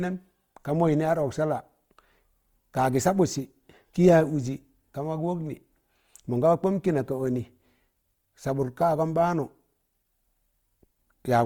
nẹm, ka mọ yịnị ari ọk sẹla? ka agị sabụtsị kị yaz ụzị ka mak wọk nị, mọnga kọm kịna ka ọnị saɓur ka agụm ɓaanụ yag